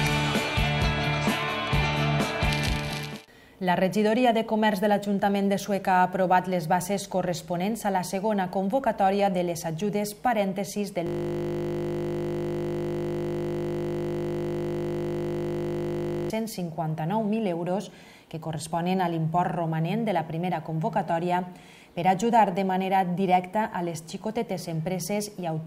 La regidoria de comerç de l'Ajuntament de Sueca ha aprovat les bases corresponents a la segona convocatòria de les ajudes parèntesis del 459.000 euros que corresponen a l'import romanent de la primera convocatòria per ajudar de manera directa a les xicotetes empreses i